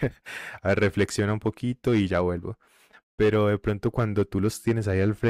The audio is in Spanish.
a- reflexiona un poquito y ya vuelvo. Pero de pronto cuando tú los tienes ahí al